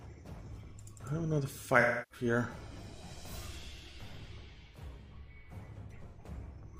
I have another fighter here.